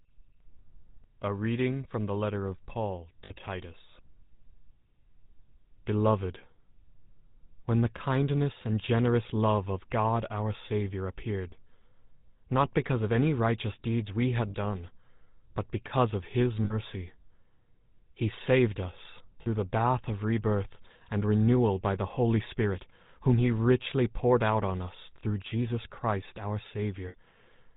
A reading from the letter of Paul to Titus. Beloved, when the kindness and generous love of God our Saviour appeared, not because of any righteous deeds we had done, but because of His mercy. He saved us through the bath of rebirth and renewal by the Holy Spirit, whom He richly poured out on us through Jesus Christ our Saviour,